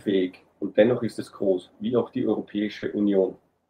und dennoch ist es groß, wie auch die Europäische Union.